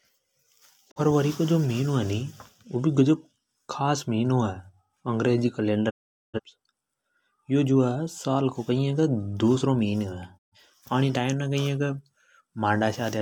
﻿फरवरी को जो मिन्यो है नि वु भी गजब खास महीना है अंग्रेजी कैलेंडर से यो साल को दूसरों महीना है। अ ण टाइम ने कई है की मांडा शाद या